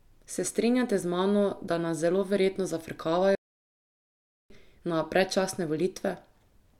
Se strinjate z mano, da nas zelo verjetno zafrkavajo, na predčasne volitve?